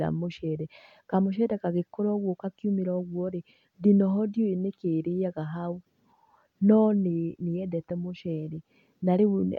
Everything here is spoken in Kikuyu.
mũcere, kamũcere gagĩkũra ũguo gakiumĩra ũguo rĩ ndinoho ndiuwĩ nĩkĩ ĩrĩyaga hau, no nĩ yendete mũcere, na rĩu